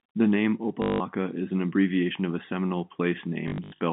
The name "Opa-locka" is an abbreviation of a Seminole place name, spelled